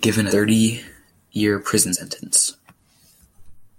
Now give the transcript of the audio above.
given a thirty-year prison sentence.